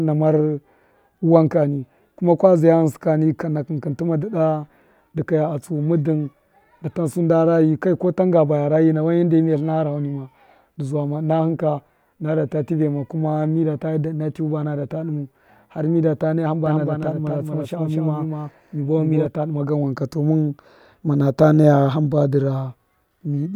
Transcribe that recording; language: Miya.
na mar wankani kuma ka zuya ghṫnsṫ kani kan nakṫnkṫn tṫme dṫkaya atsu na tan sun da rayi kai ko tanga baya rayina wan yanda miya tlṫna gharaho dṫ zuwama ṫna hṫn ka nadata tṫvema kuma mi da ta yarda ṫna tṫvṫ ban a da ta dṫmau har mi data naya hamba na da ta dṫmau da tsama sha’awe mima mi buwama mi da ta. dṫma gan wanka to mun muna ta naya hamba dṫ rami